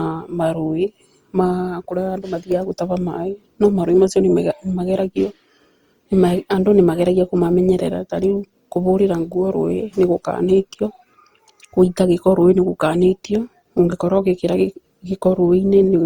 marũĩ ma kũrĩa andũ mathiaga gũtaha maĩ no marũĩ macio andũ nĩmageragia kũmamenyerera tarĩũ kũhũrĩra nguo rũĩ nĩgũkanĩtio, gũita maĩ rũĩ nĩgũkanĩtio, ũkĩkora ũgĩkia gĩko